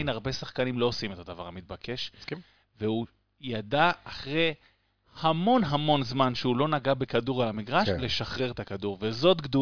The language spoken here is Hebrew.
כן. הרבה שחקנים לא עושים את הדבר המתבקש. מסכים. והוא ידע אחרי... המון המון זמן שהוא לא נגע בכדור על המגרש, כן. לשחרר את הכדור. וזאת